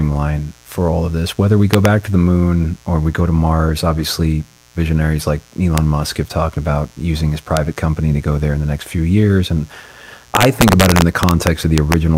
timeline for all of this, whether we go back to the moon or we go to Mars. Obviously, visionaries like Elon Musk have talked about using his private company to go there in the next few years. And I think about it in the context of the original